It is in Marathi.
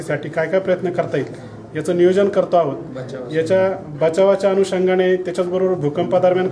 काय काय प्रयत्न करता येईल याचं नियोजन करतो आहोत याच्या बचावाच्या अनुषंगाने त्याच्याचबरोबर भूकंपादरम्यान